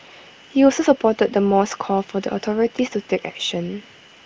he also supported the mall's call for the authorities to take action